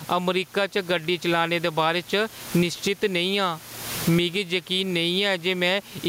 अमरीका च गड्डी चलाने दे बारे च निश्चत नेईं आं। मिगी जकीन नेईं ऐ जे में